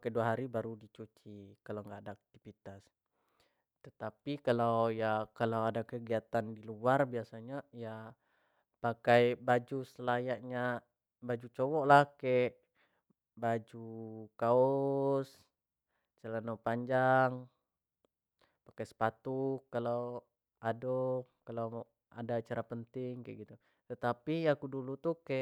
duo hari baru di cuci kalau gak ada akitivitas, tetapi kalau ya kalau ada kegiatan di luar biaso nyo yo pakai baju selayak nya baju cowok lah kek baju kaos, celano panjang pakai sepatu kalau ado kalau acara penting kek gitu tetapi aku dulu tu kek